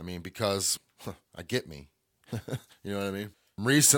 mean, because huh, I get me. you know what I mean? recently